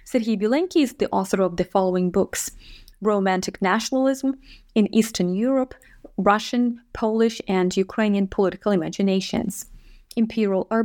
Serhiy Bilenky is the author of the following books Romantic Nationalism in Eastern Europe, Russian, Polish, and Ukrainian Political Imaginations imperial